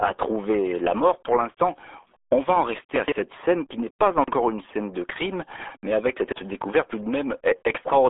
a trouvé la mort. Pour l'instant, on va en rester à cette scène qui n'est pas encore une scène de crime, mais avec cette découverte tout de même e-,